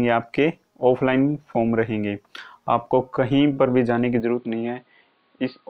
आपके offline form रहेंगे आपको कहीं पर भी जाने की ज़रूरत नहीं है इस